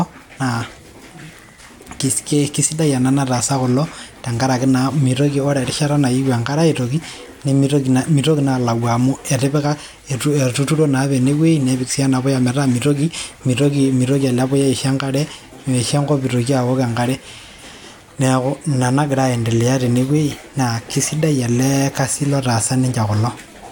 amu keeku ore erishata nayieu enkare aitoki nemelayu amu etuturi naa apa enewueji nepik ena puya metaa mitoki ele puya aisho enkop ewok enkare neeku ena nagira aendelea tene neeku esidai ele kasii otaasa kulo